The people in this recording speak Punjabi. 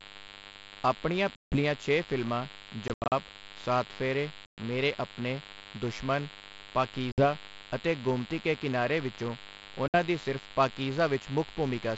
ਆਪਣੀਆਂ ਪਿਛਲੀਆਂ ਛੇ ਫ਼ਿਲਮਾਂ 'ਜਵਾਬ', 'ਸਾਤ ਫੇਰੇ', 'ਮੇਰੇ ਅਪਨੇ', 'ਦੁਸ਼ਮਨ', 'ਪਾਕਿਜ਼ਾਹ' ਅਤੇ 'ਗੋਮਤੀ ਕੇ ਕਿਨਾਰਾ' ਵਿੱਚੋਂ ਉਨ੍ਹਾਂ ਦੀ ਸਿਰਫ਼ 'ਪਾਕੀਜ਼ਾ' ਵਿੱਚ ਮੁੱਖ ਭੂਮਿਕਾ